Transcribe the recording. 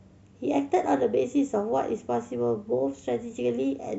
he acted on the basis of what is possible both strategically and